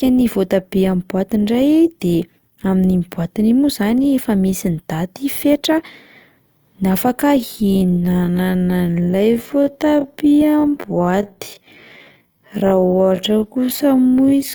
ny voatabia amin'ny boaty indray de amin'iny boatiny iny moa zany efa misy ny daty fetra ny afaka ihinanana an'ilay voatabia amin'ny boaty, raha ohatra kosa moa izy